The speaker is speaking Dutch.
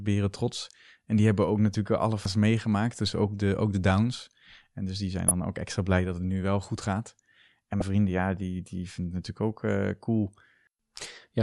beren trots. En die hebben ook natuurlijk alle fases meegemaakt, dus ook de, ook de downs. En dus die zijn dan ook extra blij dat het nu wel goed gaat. En mijn vrienden, ja, die, die vinden het natuurlijk ook eh, cool. Ja,